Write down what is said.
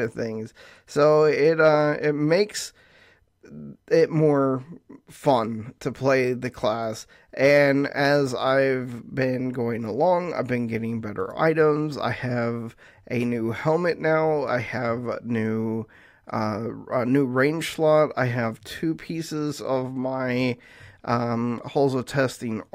of things. So it uh, it makes it more fun to play the class. And as I've been going along, I've been getting better items. I have a new helmet now. I have new uh, a new range slot. I have two pieces of my um, Halls of Testing